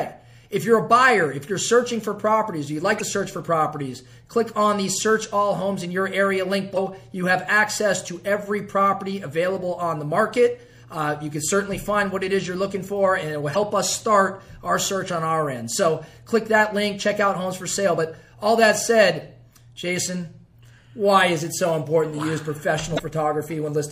If you're a buyer, if you're searching for properties, you'd like to search for properties, click on the Search All Homes in Your Area link below. You have access to every property available on the market uh, you can certainly find what it is you're looking for, and it will help us start our search on our end. So click that link, check out homes for sale. But all that said, Jason, why is it so important to use professional photography when listing